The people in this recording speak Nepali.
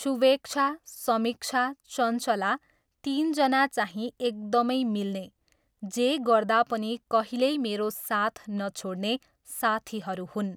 सुवेक्षा, समीक्षा, चञ्चला, तिनजना चाहिँ एकदमै मिल्ने, जे पर्दा पनि कहिल्यै मेरो साथ नछोड्ने साथीहरू हुन्।